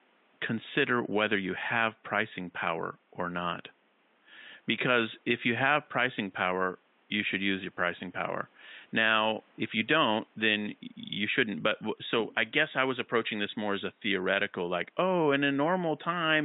consider whether you have pricing power or not because if you have pricing power, you should use your pricing power. Now, if you don't, then you shouldn't. But so I guess I was approaching this more as a theoretical, like, oh, in a normal time,